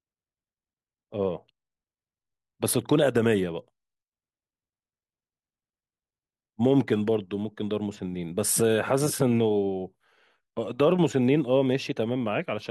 اه بس تكون آدمية بقى ممكن برضو ممكن دار مسنين بس آه، حاسس انه آه، دار مسنين اه ماشي تمام معاك علشان